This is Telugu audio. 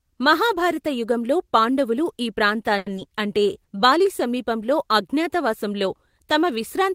మహాభారత యుగంలో, పాండవులు ఈ ప్రాంతాన్ని అంటే బాలి సమీపంలో అజ్ఞాతవాసంలో తమ విశ్రాంతి